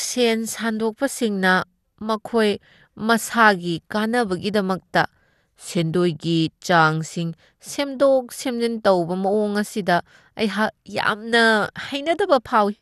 ꯁꯦꯟ ꯁꯥꯟꯗꯣꯛꯄꯁꯤꯡꯅ ꯃꯈꯣꯏ ꯃꯁꯥꯒꯤ ꯀꯥꯟꯅꯕꯒꯤꯗꯃꯛꯇ ꯁꯦꯟꯗꯣꯏꯒꯤ ꯆꯥꯡꯁꯤꯡ ꯁꯦꯝꯗꯣꯛ ꯁꯦꯝꯖꯤꯟ ꯇꯧꯕ ꯃꯑꯣꯡ ꯑꯁꯤꯗ ꯑꯩꯍꯥꯛ ꯌꯥꯝꯅ ꯍꯩꯅꯗꯕ ꯐꯥꯎꯢ꯫